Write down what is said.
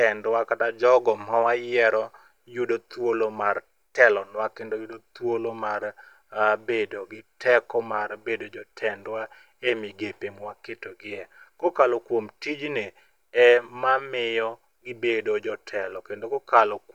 jotendwa kata jogo mawayiero yudo thuolo mar telonwa kendo yudo thuolo mar bedo gi teko mar bedo jotendwa e migepe mwa keto gie. Kokalo kuom tijni, emamiyo gibedo jotelo kendo kokalo